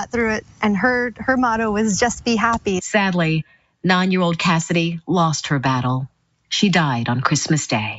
through it, and her, her motto was just be happy. Sadly, nine-year-old Cassidy lost her battle. She died on Christmas Day.